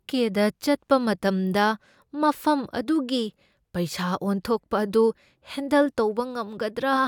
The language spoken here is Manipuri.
ꯀꯦ. ꯗ ꯆꯠꯄ ꯃꯇꯝꯗ ꯃꯐꯝ ꯑꯗꯨꯒꯤ ꯄꯩꯁꯥ ꯑꯣꯟꯊꯣꯛꯄ ꯑꯗꯨ ꯍꯦꯟꯗꯜ ꯇꯧꯕ ꯉꯝꯒꯗ꯭ꯔꯥ